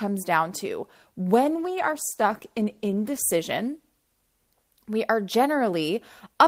comes down to. When we are stuck in indecision, we are generally